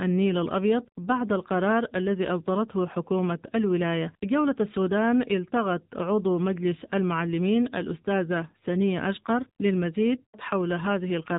النيل الأبيض بعد القرار الذي أصدرته حكومة الولاية. جولة السودان التغت عضو مجلس المعلمين الأستاذة سنية أشقر للمزيد حول هذه